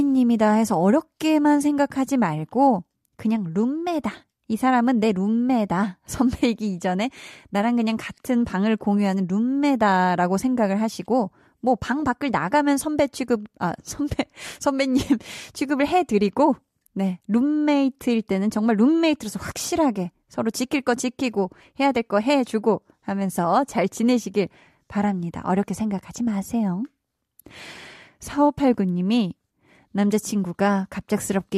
선배님이다 해서 어렵게만 생각하지 말고, 그냥 룸메다. 이 사람은 내 룸메다. 선배이기 이전에 나랑 그냥 같은 방을 공유하는 룸메다라고 생각을 하시고, 뭐, 방 밖을 나가면 선배 취급, 아, 선배, 선배님 취급을 해드리고, 네, 룸메이트일 때는 정말 룸메이트로서 확실하게 서로 지킬 거 지키고 해야 될 거 해주고 하면서 잘 지내시길 바랍니다. 어렵게 생각하지 마세요. 4589님이 남자친구가 갑작스럽게